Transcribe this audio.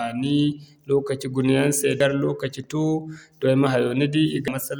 hinfaani lokaci guna yaŋ se da jingar lokaci to, toh ay ma hayo. Ni di i